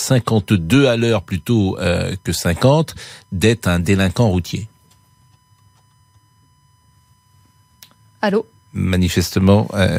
52 à l'heure plutôt que 50, d'être un délinquant routier. Allô manifestement, euh,